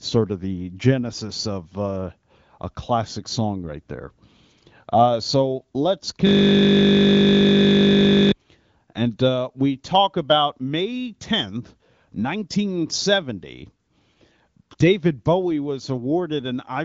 sort of the genesis of uh, a classic song right there. Uh, so, let's and uh, we talk about May 10th, 1970. David Bowie was awarded an Ivor